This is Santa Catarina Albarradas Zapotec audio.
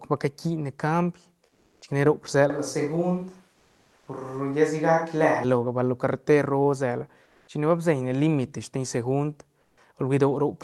ba caquiñ ne cambi chic ne roc rse la segund lla sigac ilela loga val lo carreter roo se la shine ba biseñ ne limite steñ segund hueni do roc